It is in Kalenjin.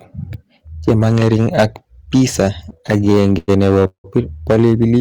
chemangering ak pisa agenge nebo polipilik